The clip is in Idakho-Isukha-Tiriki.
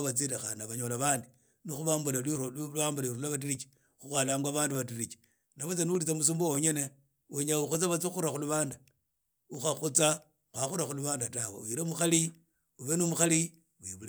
wabatsira khandi banyora bandi khu lbambo lweru lwa badiriji khu khwalangwa bandu badiriji wenya ukhutse watsie khukhura mulubanda ukhakhutsa bakhure khu lubanda dae ube nu mukhali webule